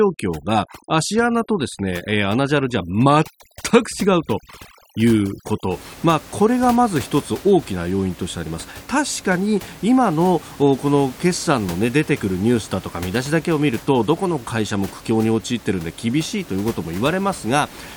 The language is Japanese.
況が、アシアナとですね、えー、アナジャルじゃ全く違うと。いうこと。まあ、これがまず一つ大きな要因としてあります。確かに、今の、この決算のね、出てくるニュースだとか見出しだけを見ると、どこの会社も苦境に陥ってるんで厳しいということも言われますが、